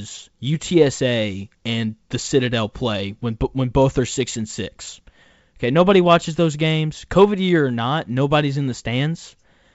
UTSA and the Citadel play when when both are 6 and 6. Okay, nobody watches those games, COVID year or not, nobody's in the stands.